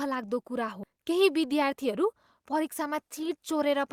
दुखलाग्दो कुरा हो केही विद्यार्थीहरू परीक्षामा चिट चोरेर